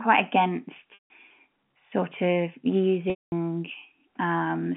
quite against sort of using um,